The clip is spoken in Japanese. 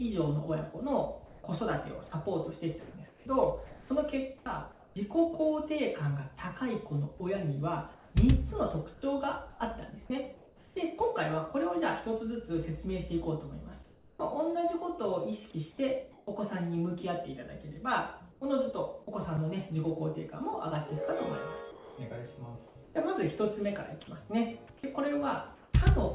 以上の親子の子育てをサポートしてきたんですけど、その結果、自己肯定感が高い子の親には3つの特徴があったんですね。で、今回はこれをじゃあ1つずつ説明していこうと思います。まあ、同じことを意識してお子さんに向き合っていただければ、おのずとお子さんのね、自己肯定感も上がっていくかと思います。お願いします。じゃあまず1つ目からいきますね。で、これは他の